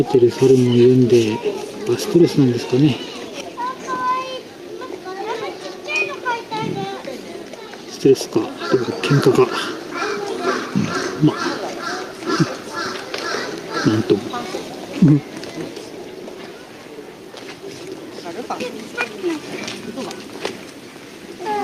てる猿もいるんでストレスなんですかねストレスかでも喧嘩か、うん、まあ、なんとも